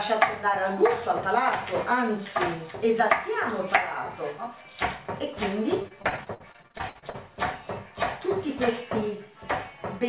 lasciarci andare al gusto, al palato, anzi esaltiamo il palato e quindi tutti questi